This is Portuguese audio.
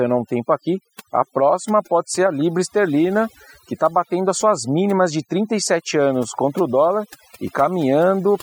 há um tempo aqui, a próxima pode ser a libra esterlina, que está batendo as suas mínimas de 37 anos contra o dólar e caminhando